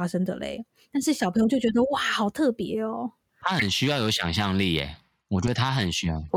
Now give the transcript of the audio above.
生的嘞？但是小朋友就觉得哇，好特别哦。他很需要有想象力耶，我觉得他很需要。